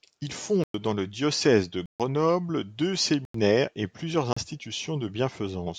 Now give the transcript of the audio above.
Il fonde dans le diocèse de Grenoble, deux séminaires et plusieurs institutions de bienfaisance.